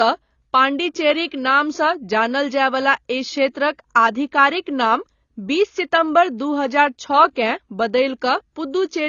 पाण्डिचेरीक नामसँ जानल जायवला एहि क्षेत्रक आधिकारिक नाम बीस सितम्बर दू हजार छओकेँ बदलि कऽ पुद्दुचेरी